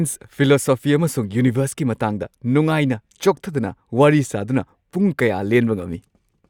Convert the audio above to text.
Philosophy, ꯑꯃꯁꯨꯡ ꯌꯨꯅꯤꯚꯔꯁꯀꯤ ꯃꯇꯥꯡꯗ ꯅꯨꯡꯉꯥꯏꯅ ꯆꯣꯛꯊꯗꯅ ꯋꯥꯔꯤ ꯁꯥꯗꯨꯅ ꯄꯨꯡ ꯀꯌꯥ ꯂꯦꯟꯕ ꯉꯝꯃꯤ꯫